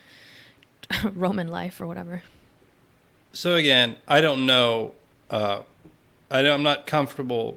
Roman life or whatever. So again, I don't know. Uh, I don't, I'm not comfortable